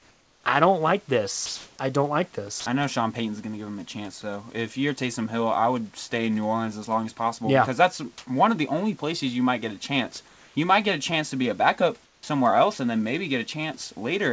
I don't like this I don't like this. I know Sean Payton's going to give him a chance, though. If you're Taysom Hill, I would stay in New Orleans as long as possible yeah. because that's one of the only places you might get a chance. You might get a chance to be a backup somewhere else and then maybe get a chance later.